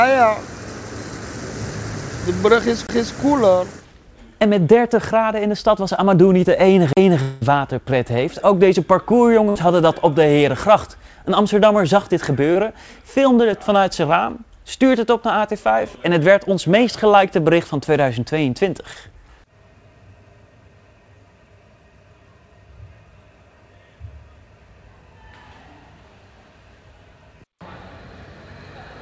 ja. De brug is koeler. En met 30 graden in de stad was Amadou niet de enige waterpret heeft. Ook deze parcoursjongens hadden dat op de Herengracht. Een Amsterdammer zag dit gebeuren, filmde het vanuit zijn raam, stuurde het op naar AT5 en het werd ons meest gelikte bericht van 2022.